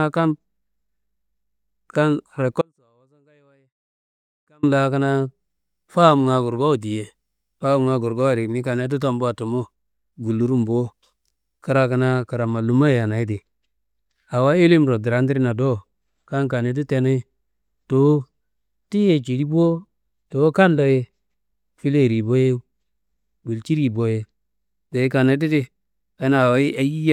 kam kan rekolso kam la kanaa faamnga kurngowu diye, faamnga korngowu adi ni kanadi tambua tumu ngulurum bo, kra kanaa kra malummaye anayedi. Awo ilimro dradirna do, kan kanedu tenu tuwu tiyi cili bo̧, tuwu kan do- ye fileyiri bo- ye wulciri bo- ye, dayi kanadidi awo ayiye